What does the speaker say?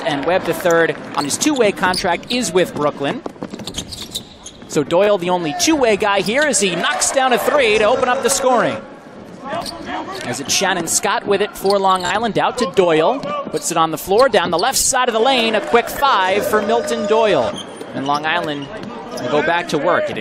and Webb the third on his two-way contract is with Brooklyn. So Doyle, the only two-way guy here as he knocks down a three to open up the scoring. As it's Shannon Scott with it for Long Island, out to Doyle. Puts it on the floor, down the left side of the lane, a quick five for Milton Doyle. And Long Island will go back to work. It